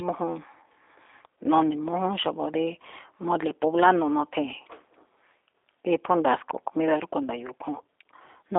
gu̱mamújúun, none̱mújúún xa̱bo̱ díí mole poblano nothee̱n, dí phú ndasko̱ꞌ comida rúꞌkhue̱n nda̱yo̱o̱ khúúnꞌ,